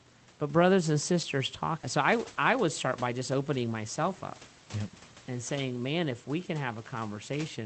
But brothers and sisters talk that. So I I would start by just opening myself up. Yep. And saying, man, if we can have a conversation,